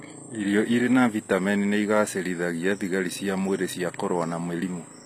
Irio irĩ na vitemeni nĩigacĩrithagia thigari cia mwĩrĩ cia kũrũa na mĩrimũ